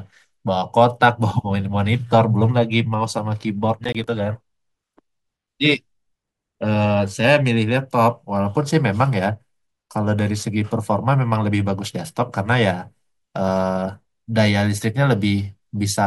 Bawa kotak, bawa monitor, belum lagi mouse sama keyboardnya gitu kan. Jadi eh, saya milih laptop, walaupun sih memang ya, kalau dari segi performa memang lebih bagus desktop karena ya eh, daya listriknya lebih bisa